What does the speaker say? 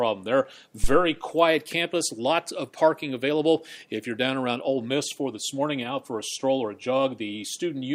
problem there. Very quiet campus, lots of parking parking available. If you're down around Ole Miss for this morning, out for a stroll or a jog, the Student